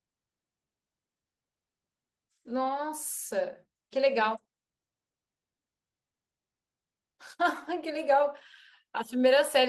Nossa, que legal. Ai, Que legal. As primeiras séries